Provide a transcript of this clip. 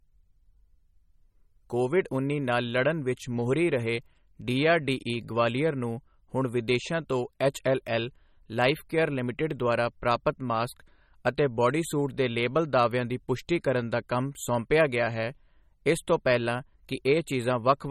Covid ਉੱਨੀ ਨਾਲ ਲੜਨ ਵਿੱਚ ਮੋਹਰੀ ਰਹੇ, ਡੀਆਰਡੀਈ, ਗਵਾਲੀਅਰ, ਨੂੰ ਹੁਣ ਵਿਦੇਸ਼ਾਂ ਤੋਂ ਐੱਚਐੱਲਐੱਲ ਲਾਈਫ਼ਕੇਅਰ ਲਿਮਿਟਿਡ ਦੁਆਰਾ ਪ੍ਰਾਪਤ ਮਾਸਕ ਅਤੇ ਬਾਡੀ ਸੂਟ ਦੇ ਲੇਬਲ ਦਾਅਵਿਆਂ ਦੀ ਪੁਸ਼ਟੀ ਕਰਨ ਦਾ ਕੰਮ ਸੌਂਪਿਆ ਗਿਆ ਹੈ, ਇਸ ਤੋਂ ਪਹਿਲਾਂ ਕਿ ਇਹ ਚੀਜ਼ਾਂ ਵੱਖ